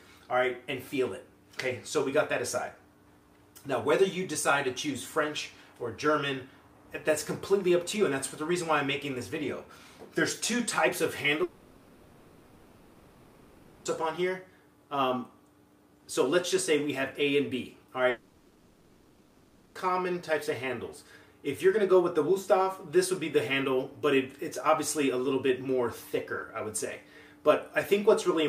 all right, and feel it. Okay, so we got that aside. Now, whether you decide to choose French or German, that's completely up to you, and that's the reason why I'm making this video. There's two types of handles close-up on here. Um, so let's just say we have A and B, all right? common types of handles. If you're gonna go with the Wusthof, this would be the handle, but it, it's obviously a little bit more thicker, I would say. But I think what's really